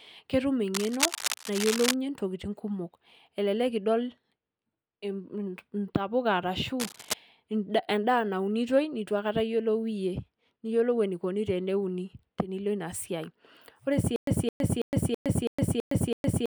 ketum eng'eno nayolounye ntokitin kumok elelek idol inta intapuka ashu end endaa naunitoi nitu akata iyolou iyie niyolou enikoni teneuni tenilo ina siai. Ore sii